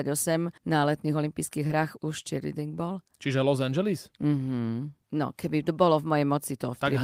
na letných olympijských hrách už cheerleading bol. Čiže Los Angeles? Mhm. No, keby to bolo v mojej moci to vplyvniť. Tak